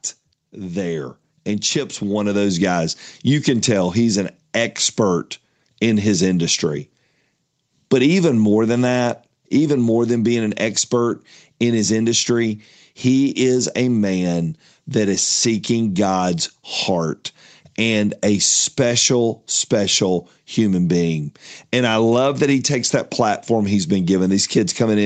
there. And Chip's one of those guys. You can tell he's an expert in his industry. But even more than that, even more than being an expert in his industry, he is a man that is seeking God's heart and a special, special human being. And I love that he takes that platform he's been given. These kids coming